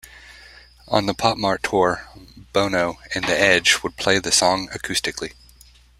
On the PopMart Tour, Bono and the Edge would play the song acoustically.